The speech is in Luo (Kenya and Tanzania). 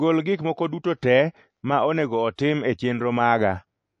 Gol gik moko duto te ma onego otim e chenro maga